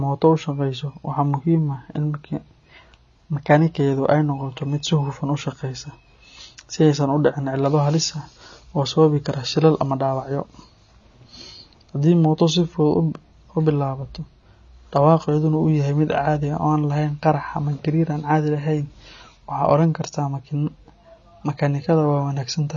mooto u shaqayso, waxa muhiim ah in makaanikadeedu ay noqoto mid si hufan u shaqaysa, si aysan u dhicin cilado halis ah oo sababi kara shilal ama dhaawacyo. Haddii mooto si fudud u bilaabato, dhawaaqeeduna uu yahay mid caadi ah oo aan lahayn qarxar ama gariir aan caadi ahayn, waxaad odhan kartaa makaanikada waa wanaagsan